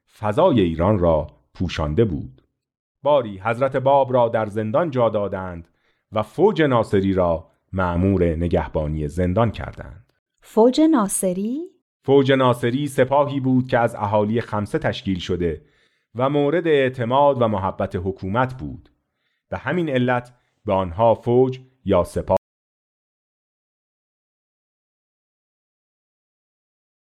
فضای ایران را پوشانده بود. باری حضرت باب را در زندان جا دادند و فوج ناصری را معمور نگهبانی زندان کردند فوج ناصری؟ فوج ناصری سپاهی بود که از اهالی خمسه تشکیل شده و مورد اعتماد و محبت حکومت بود به همین علت به آنها فوج یا سپاه درسته؟